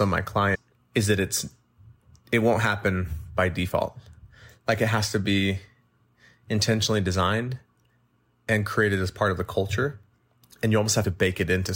some of my clients is that it's it won't happen by default. Like it has to be intentionally designed and created as part of the culture. And you almost have to bake it into